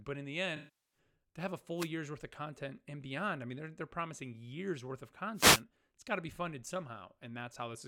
But in the end, to have a full year's worth of content and beyond, I mean, they're, they're promising years worth of content. It's got to be funded somehow. And that's how this is